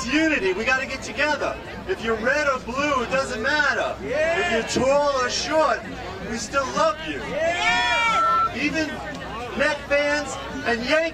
unity. We got to get together. If you're red or blue, it doesn't matter. If you're tall or short, we still love you. Even Met fans and Yankee